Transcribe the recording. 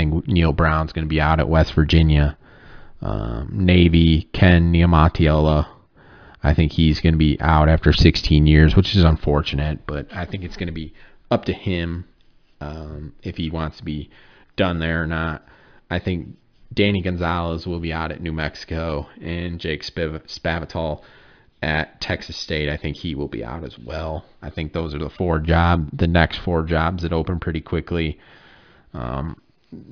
think Neil Brown's going to be out at West Virginia. Um, Navy, Ken Niumatalolo. I think he's going to be out after 16 years, which is unfortunate, but I think it's going to be up to him um, if he wants to be done there or not. I think Danny Gonzales will be out at New Mexico and Jake Spiv- Spavital at Texas State. I think he will be out as well. I think those are the four job, the next four jobs that open pretty quickly. Um,